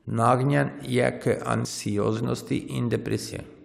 Nagnjen je k anksioznosti in depresiji.